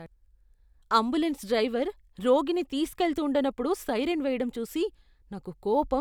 ambulance driver రోగిని తీస్కెళ్తూండనప్పుడు siren వేయడం చూసి నాకు కోపం,